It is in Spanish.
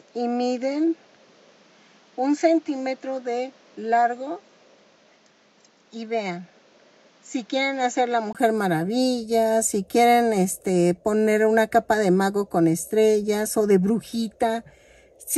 y miden un centímetro de largo. Y vean, si quieren hacer la Mujer Maravilla, si quieren este, poner una capa de mago con estrellas o de brujita, si